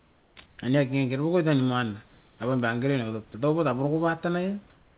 enia kin keruru pokoi tanim uan ne. Apam nangakeren eva top, totoput a puruku evat tanai